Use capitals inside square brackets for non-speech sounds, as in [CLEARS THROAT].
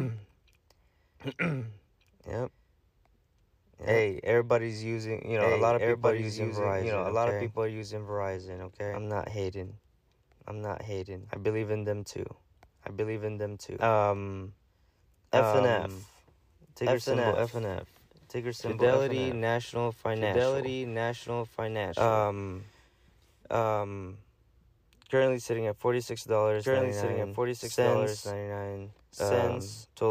[CLEARS THROAT] yep. Hey, everybody's using, you know, a lot of people are using Verizon, okay? I'm not hating. I believe in them too. Um, FNF, ticker symbol FNF, Fidelity National Financial. Um, currently sitting at $46.99.